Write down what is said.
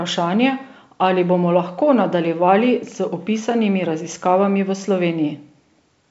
vprašanje, ali bomo lahko nadaljevali z opisanimi raziskavami v Sloveniji.